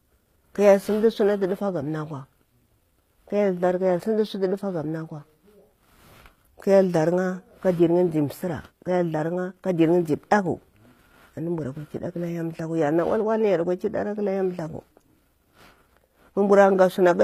ka hyel sintu sunatu difaga a na kwa ka kyel thor'yaa= ka dir'ya zi msira ka hyel thar'ya ka dir'ya ɗaku antu mburu kwa kida yarna ol- ola yara kwa dika akala hyel tharku mu mbura gah suna pita